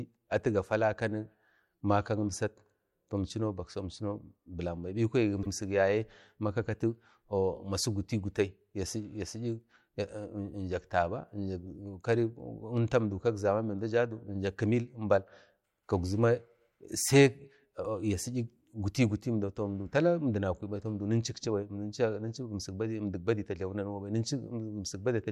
atu gafa alakanik makak imsat toh imchinau bilan bai bi kwaya gimsik yaye kakati masi gutai-guta, ya si'yik jak laba, jak karai kintan dau, jak kimil kaukazi ma sai yasi'yik gutai-gutai toh tanau tala əmdinakwai bai tala ninchachibai ninchu əmdik badai ta jlawi nanuwa bai ninchu gimsik badai ga